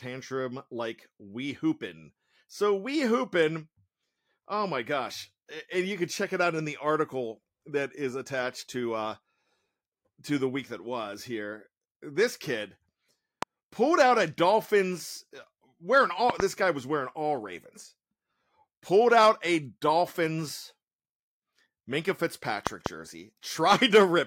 tantrum like we hoopin'. So we hoopin'. Oh my gosh! And you can check it out in the article that is attached to uh to the week that was here. This kid pulled out a Dolphins uh, wearing all this guy was wearing all Ravens. Pulled out a Dolphins Minkah Fitzpatrick jersey, tried to rip